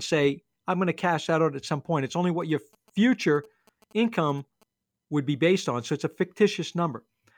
say, I'm going to cash that out at some point. It's only what your future income would be based on. So it's a fictitious number.